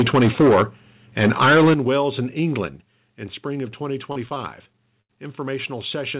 2024, and Ireland, Wales, and England in spring of 2025. Informational sessions